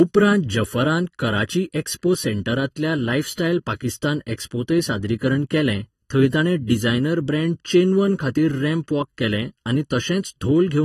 उपरांत जफरान कराची एक्स्पो सेंटरांतल्या लायफस्टायल पाकिस्तान एक्स्पोंतय सादरीकरण केलें, थंय ताणें डिझायनर ब्रँड चेनवन खातीर रॅम्प वॉक केलें आनी तशेंच धोल घेवन